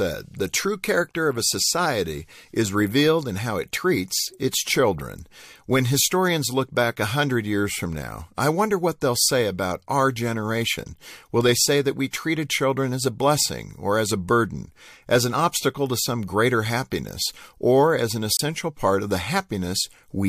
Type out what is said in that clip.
said, The true character of a society is revealed in how it treats its children. When historians look back a hundred years from now, I wonder what they'll say about our generation. Will they say that we treated children as a blessing or as a burden, as an obstacle to some greater happiness, or as an essential part of the happiness we